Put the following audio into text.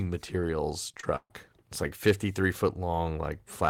materials truck. It's like 53 foot long, like